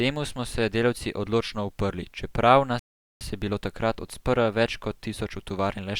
Temu smo se delavci odločno uprli, čeprav nas je bilo takrat od sprva več kot tisoč v tovarni le